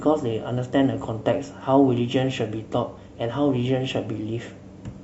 because they understand the context how religion should be taught and how religion should be lived